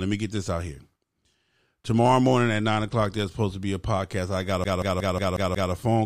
Let me get this out here. Tomorrow morning at nine o'clock, there's supposed to be a podcast. I got a phone